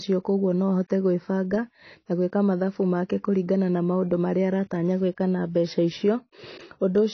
nacio koguo no ahote gwĩbanga, na gwĩka mathabu make kũringana na maũndũ marĩa aratanya gwĩka na mbeca icio. Ũndũ